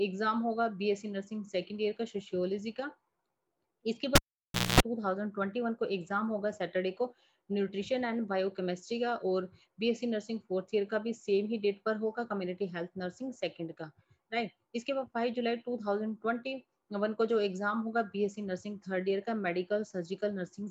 exam होगा BSc nursing second year का sociology का इसके 2021 को एग्जाम होगा सैटरडे को न्यूट्रिशन एंड बायोकेमिस्ट्री का और बीएससी नर्सिंग फोर्थ ईयर का भी सेम ही डेट पर होगा कम्युनिटी हेल्थ नर्सिंग सेकेंड का राइट इसके बाद 5 जुलाई 2020 वन को जो एग्जाम होगा बीएससी नर्सिंग थर्ड ईयर का मेडिकल सर्जिकल नर्सिंग